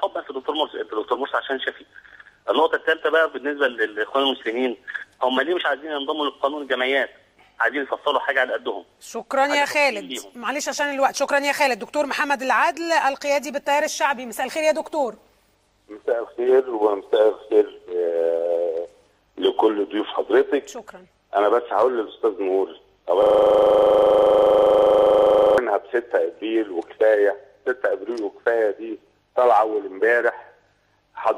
حب في الدكتور مرسي ادى الدكتور مرسي عشان شافي النقطه الثالثه بقى بالنسبه للاخوان المسلمين هم ليه مش عايزين ينضموا للقانون الجمعيات عايزين يفصلوا حاجه على قدهم شكرا يا خالد معلش عشان الوقت شكرا يا خالد دكتور محمد العدل القيادي بالتيار الشعبي مساء الخير يا دكتور مساء الخير ومساء الخير آه، لكل ضيوف حضرتك شكرا انا بس هقول للاستاذ نور اولا يقارنها ب 6 ابريل وكفايه 6 ابريل وكفايه دي طالعه اول امبارح